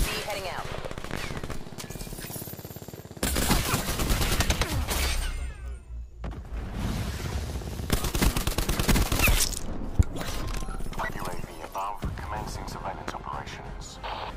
heading out. commencing surveillance operations.